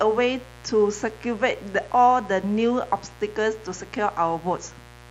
a way to circumvent the all the new obstacles to secure our votes